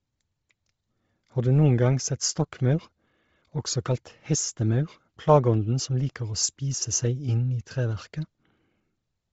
Har du noen gang sett stokkmaur, også kalt hestemaur, plageånden som liker å spise seg inn i treverket?